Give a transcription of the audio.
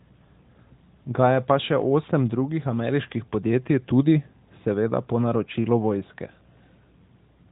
Ga je pa še osem drugih ameriških podjetij tudi, seveda po naročilu vojske.